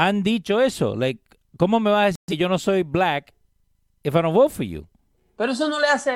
han dicho eso. Like, ¿Cómo me vas a decir que yo no soy black if I don't vote for you? Pero eso no le hace,